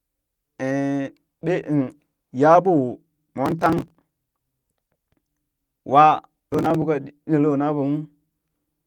yaboo moon tang waan loona ɓoo ka ɗi lo naɓo ung